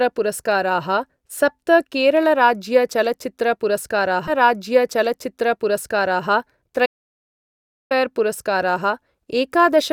पुरस्काराः, सप्त केरळराज्य चलच्चित्र पुरस्काराः, ऴिल्म्ऴेर् पुरस्काराः, एकादश